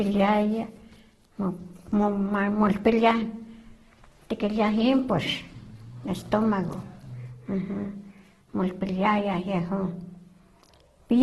kipaltiliayah ma o- molpiliah tikiliah impox, estómago, kiolpiliayah yehon, ye